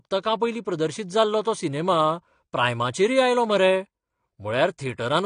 सप्तकां पयलीं प्रदर्शीत जाल्लो तो सिनेमा प्रायमाचेरय आयलो मरे! म्हळ्यार थेटरांत